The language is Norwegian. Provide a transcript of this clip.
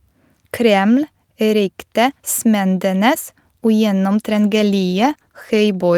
Kreml - ryktesmedenes ugjennomtrengelige høyborg.